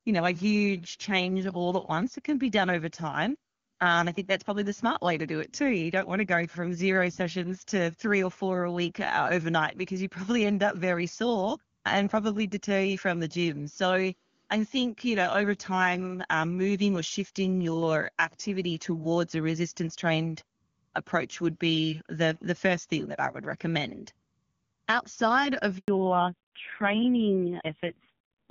you know, a huge change all at once. It can be done over time and um, I think that's probably the smart way to do it too. You don't want to go from zero sessions to three or four a week uh, overnight because you probably end up very sore and probably deter you from the gym. So I think, you know, over time, um, moving or shifting your activity towards a resistance trained approach would be the, the first thing that I would recommend. Outside of your training efforts,